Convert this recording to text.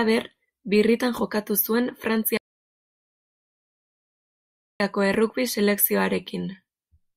Halaber, birritan jokatu zuen Frantziako errugbi selekzioarekin.